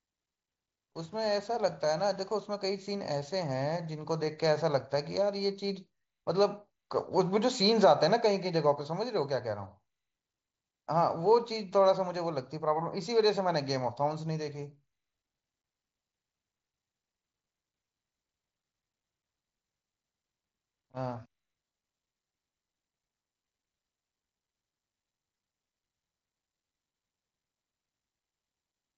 उसमें ऐसा लगता है ना देखो उसमें कई सीन ऐसे हैं जिनको देख के ऐसा लगता है कि यार ये चीज मतलब क- उसमें जो सीन्स आते हैं ना कहीं कहीं जगहों पे समझ रहे हो क्या कह रहा हूँ हाँ वो चीज थोड़ा सा मुझे वो लगती है प्रॉब्लम इसी वजह से मैंने गेम ऑफ थ्रोन्स नहीं देखी हाँ